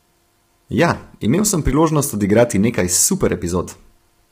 Ja, imel sem priložnost odigrati nekaj super epizod.